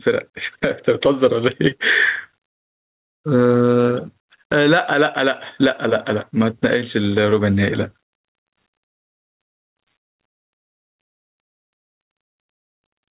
فرق أنت بتهزر ولا إيه؟ آه، آه، لا آه، لا آه، لا لا آه، لا آه، لا ما اتنقلش الربع النهائي لا